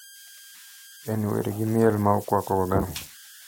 En wer gi miel ma okwako oganda